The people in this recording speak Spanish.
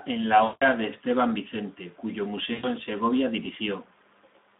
en la de Esteban Vicente, cuyo museo en Segovia dirigió.